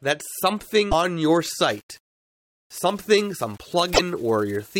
that something on your site, something, some plugin or your